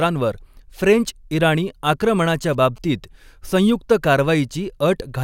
French इराणी आक्रमणाच्या बाबतीत संयुक्त कारवाईची अट